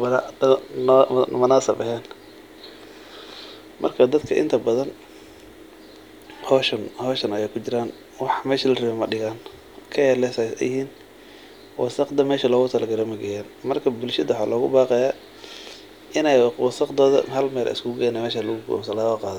munasab eheen, marka dadka inta badan howshan ayay kujiran, wax mesha la rabe madhigaan careless ayay iska yihiin, wasaqda meshii logu talagale mageeyan, marka bulshad waxaa logu baqaya inay wasaqdoda hal Mel iskugu geyan oo meshas lugu gubo si loga bahdo